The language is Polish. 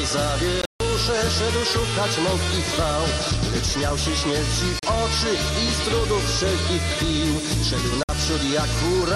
zawierusze szedł szukać i chwał. Lecz miał się śmierci oczy i z trudów wszelkich pił Szedł naprzód jak